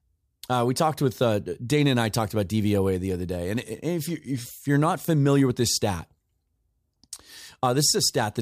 Uh, we talked with uh, Dana and I talked about DVOA the other day, and if you if you're not familiar with this stat, uh, this is a stat